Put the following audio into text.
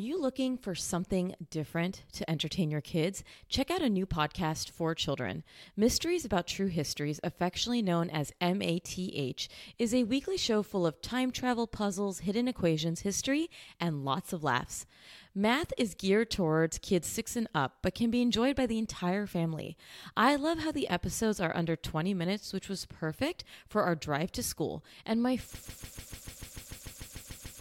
you looking for something different to entertain your kids? Check out a new podcast for children. Mysteries About True Histories, affectionately known as MATH, is a weekly show full of time travel puzzles, hidden equations, history, and lots of laughs. Math is geared towards kids six and up, but can be enjoyed by the entire family. I love how the episodes are under 20 minutes, which was perfect for our drive to school, and my four